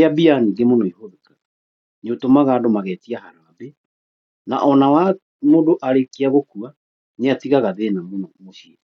mbia nyingĩ mũno ihũthĩkaga. Nĩ ũtũmaga andũ magetia harambĩ na ona mũndũ arĩkia gũkua nĩ atigaga thĩna mũno mũciĩ.